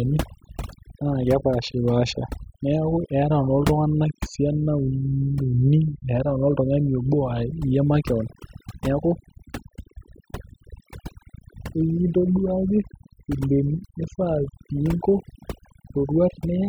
naa kepaashipaasha. Neeku eeta naa iltung'anak esianan uni, eeta ng'ole oltung'ani obo iyie makeon, neeku kekintoduaki vile nifaa piinko, roruat niya